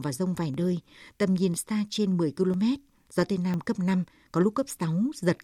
và rông vài nơi, tầm nhìn xa trên 10 km, gió Tây Nam cấp 5, có lúc cấp 6, giật